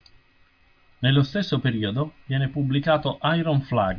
Nello stesso periodo viene pubblicato "Iron Flag",